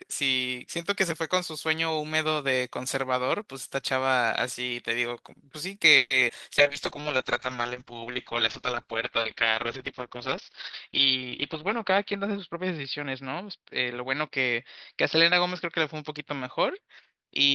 si siento que se fue con su sueño húmedo de conservador, pues esta chava así, te digo, com- pues sí que se ha visto cómo la trata mal en público, le azota la puerta del carro, ese tipo de cosas. Y, y pues bueno, cada quien hace sus propias decisiones, ¿no? Pues, eh, lo bueno que, que a Selena Gómez creo que le fue un poquito mejor. Y